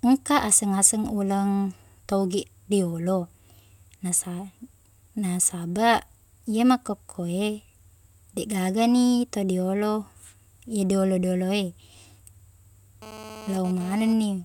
Engka aseng-aseng uleng to ogiq riyolo nasa- nasabaq iye makkukku e deqgagani to diolo- diolo-diolo e lao manengni